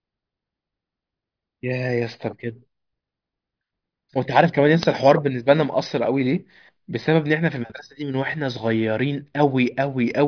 يا يا اسطى بجد وانت عارف كمان لسه الحوار بالنسبه لنا مؤثر قوي ليه بسبب ان احنا في المدرسه دي من واحنا صغيرين قوي قوي